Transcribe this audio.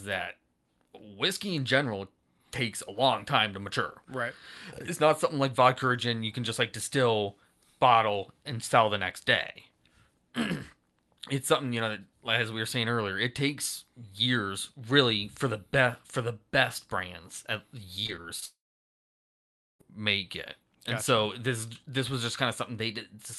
that whiskey in general takes a long time to mature. Right. It's not something like vodka or gin you can just like distill, bottle, and sell the next day. it's something you know that, as we were saying earlier, it takes years really for the best for the best brands at years make it. And so this this was just kind of something they